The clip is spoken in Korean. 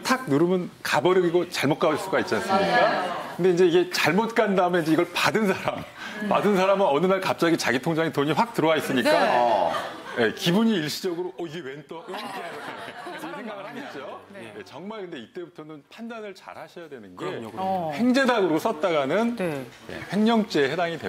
탁 누르면 가버리고 잘못 갈 수가 있지 않습니까? 근데 이제 이게 잘못 간 다음에 이제 이걸 받은 사람, 받은 사람은 어느 날 갑자기 자기 통장에 돈이 확 들어와 있으니까 네. 네, 기분이 일시적으로 어 이게 웬 떡? 이렇게 네. 생각을 하겠죠. 네. 네, 정말 근데 이때부터는 판단을 잘 하셔야 되는 게 그럼요, 그럼요. 어. 횡재다으로 썼다가는 네. 예, 횡령죄에 해당이